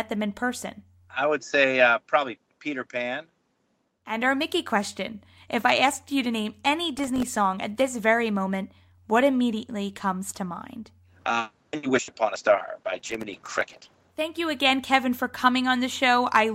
them in person? I would say uh, probably Peter Pan. And our Mickey question If I asked you to name any Disney song at this very moment, what immediately comes to mind? Uh, Wish Upon a Star by Jiminy Cricket. Thank you again, Kevin, for coming on the show. I